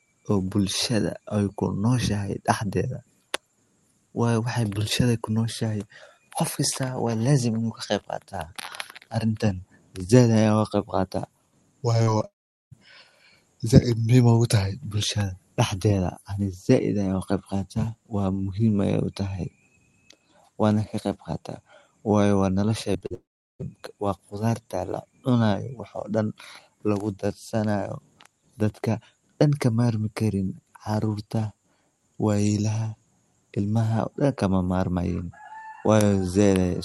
oo bulshada ay ku nooshahay dhaxdeeda. Waayo waxay bulshada ku nooshahay. Qof kasta waa laazim inuu ka qabqataa haddan taan. Zaadaya qabqata waayo za'di miima u tahay bulshada dhaxdeeda ahna za'dan ayaa qabqata waa muhiima u tahay wana ka qabqata waayo wana la shabeeyaa bil aadamka waa khudaan taala dhanayu wuxuu dhana lagu daadsanayo dadka dhan ka maarmi karin caruurta waayilaha ilmaha dhaanka ma maarmayn waya zeedaya